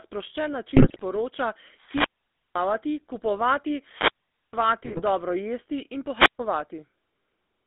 sproščen način sporoča, zabavati, kupovati, prenočevati, dobro jesti in pohajkovati.